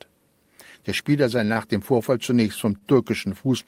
Der Spieler sei nach dem Vorfall zunächst vom türkischen